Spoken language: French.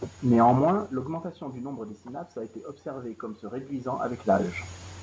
Néanmoins, l'augmentation du nombre de synapses a été observé comme se réduisant avec l'âge.